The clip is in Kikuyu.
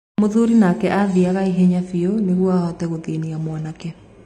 Mũthuri nake athiaga ihenya biũ nĩguo ahote gũthĩnia mwanake.